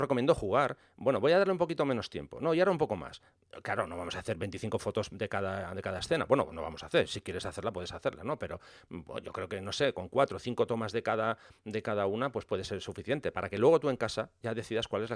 recomiendo jugar. Bueno, voy a darle un poquito menos tiempo. No, y ahora un poco más. Claro, no vamos a hacer 25 fotos de cada, de cada escena. Bueno, no vamos a hacer. Si quieres hacerla, puedes hacerla, ¿no? Pero yo creo que, no sé, con cuatro o cinco tomas de cada, de cada una, pues puede ser suficiente para que luego tú en casa ya decidas cuál es la